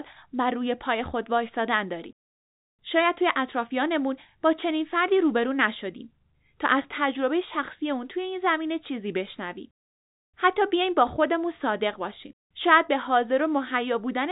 بر روی پای خود وایستادن داریم شاید توی اطرافیانمون با چنین فردی روبرو نشدیم تا از تجربه شخصی اون توی این زمینه چیزی بشنویم حتی بیاین با خودمون صادق باشیم شاید به حاضر و مهیا بودن